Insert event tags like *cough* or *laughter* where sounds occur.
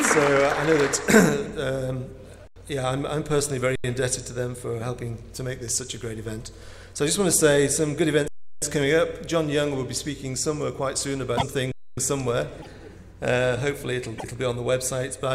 So uh, I know that, *coughs* um, yeah, I'm, I'm personally very indebted to them for helping to make this such a great event. So I just want to say some good events coming up. John Young will be speaking somewhere quite soon about something somewhere. Uh, hopefully it'll, it'll be on the website, but I